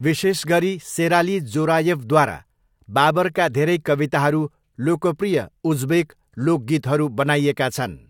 विशेष गरी सेराली जोरायेवद्वारा, बाबरका धेरै कविताहरू लोकप्रिय उज्बेक लोक गीतहरू बनाइएका छन्।